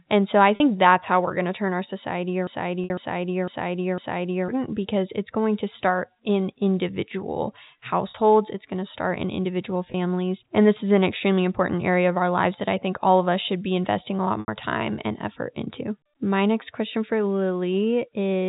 And so I think that's how we're going to turn our society important because it's going to start in individual households, it's going to start in individual families. And this is an extremely important area of our lives that I think all of us should be investing a lot more time and effort into. My next question for Lily is